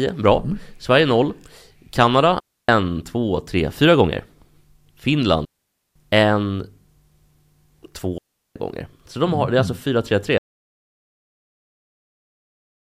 bra. Mm. Sverige noll. Kanada en, två, tre, fyra gånger. Finland en, två, gånger. Så de har, det är alltså 4-3-3.